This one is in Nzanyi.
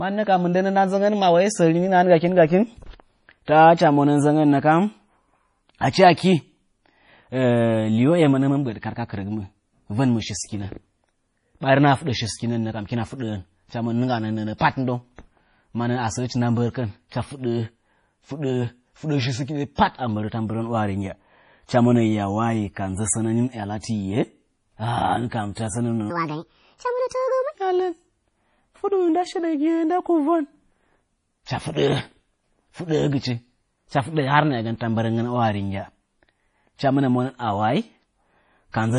mənnə kəm mɨnɗənə nɗə nzəngən mə wəɨ sərɨnɨ nəhən gəkɨn gəkɨn, tə hɨchə mwənə nzəngən nəkəm əchɨ əkɨ vɨnəmɨn memɓɨlkəte kɨrəngɨ von mɨn sɨsɨkɨngən ɓərɨnə fɨɗə sosɨkɨnə nənəkəm lɨkɨnə fɨɗəən hɨkɨnə monə nɨggənə nəə pət nɗong mənə əsə hɨchɨ nɗə mɓərkɨn hɨche nggɨrə lɨtchə fɨɗəə fɨɗəə sɨssɨkɨtə pət ə nuɓərə tə mɓərən wəə rɨngyə hɨchə monəyə wəɨ kə nzə sənə nɨn yələtɨyunə, hɨchə monə hɨn kəm tə sənə wəə gənɨ, hɨchə monə tou gəu mungyələn, fɨɗɨu nɗə sheɗəgɨye nɗə kɨvwən, hɨche fɨɗəə, fɨɗəə gɨchɨ hər nəə tə nɨɓərəngən wəə rɨngə, hɨchə mɨnə mɨnən ə wəɨ kə ɗzɨ